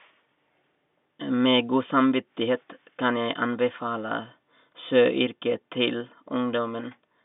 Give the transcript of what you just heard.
- Med god samvittighet kan jeg anbefale sjøyrket til ungdommen,